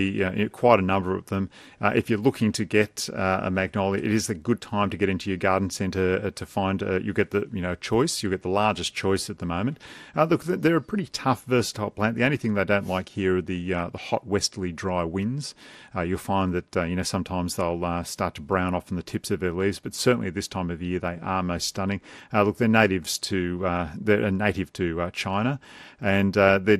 uh, quite a number of them. Uh, if you're looking to get uh, a magnolia, it is a good time to get into your garden centre uh, to find. you get the you know choice. You get the largest choice at the moment. look, they're a pretty tough, versatile plant. The only thing they don't like here are the the hot westerly dry winds. you'll find that you know sometimes they'll start to brown off in the tips of their leaves, but certainly this time of year they are most stunning. Uh, look, they're natives to uh, they're native to uh, China, and they're